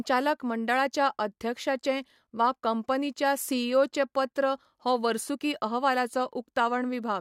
संचालक मंडळाच्या अध्यक्षाचें वा कंपनीच्या सीईओचें पत्र हो वर्सुकी अहवालाचो उक्तावण विभाग.